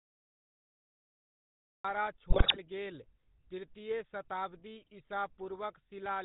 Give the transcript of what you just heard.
साम्राज्यक द्वारा छोड़ल गेल तृतीय शताब्दी ईसा पूर्वक